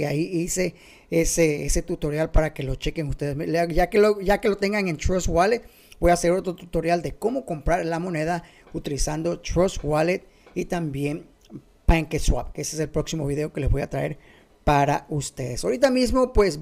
que ahí hice ese, ese tutorial para que lo chequen ustedes. Ya que lo, ya que lo tengan en Trust Wallet, voy a hacer otro tutorial de cómo comprar la moneda utilizando Trust Wallet y también PancakeSwap, que ese es el próximo video que les voy a traer para ustedes. Ahorita mismo, pues